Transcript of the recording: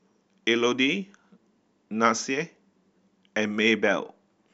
Elodie Nyasia and Maybell